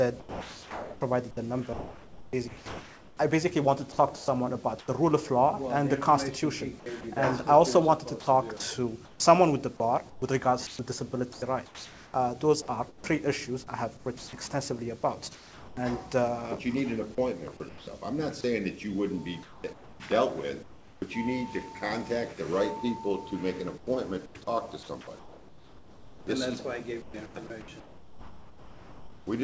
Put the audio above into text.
that uh, provided the number, basically, I basically wanted to talk to someone about the rule of law well, and the Constitution. And I also wanted to talk to someone with the bar with regards to disability rights. Uh, those are three issues I have written extensively about. And, uh, but you need an appointment for this stuff. I'm not saying that you wouldn't be dealt with, but you need to contact the right people to make an appointment to talk to somebody. This and that's why I gave you the information. We